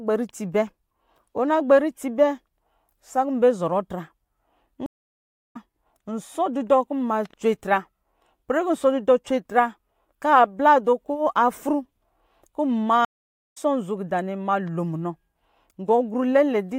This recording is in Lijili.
gbɛ ricibɛ ɔna gbɛrici bɛ sakɔ nbɛ zɔrɔ atra nkɔ nsɔ dudɔ kɔ n bɛ ma cwe atra nkɔ nsɔ dudɔ cwe atra kɔ abladɔ ko afru ko ma isɔ nzo isɔ gida nɛ malomunɔ gɔɔ grɔ nlɛlɛ